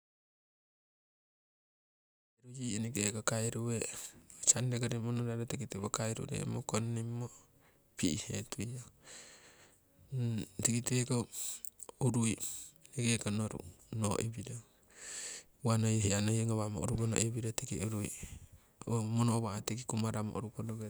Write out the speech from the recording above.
nawa' yeru yii enekeko kairuwee sunday kori monoraro tiki tiwo kairu reemo kongnimo pi'he tuiyong. tiki teko urui eneke ko noruu noo iwiro uwa, noi hiya noi ngawamo uruku iwiro tiki urui koh monowa' tiki kumaramo urukono